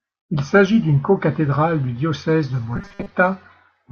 Il s'agit d'une cocathédrale du diocèse de